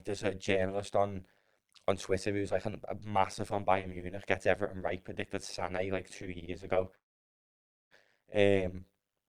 there's a journalist on on Twitter who's like a massive on Bayern Munich, gets Everton right, predicted Sané like two years ago. Um,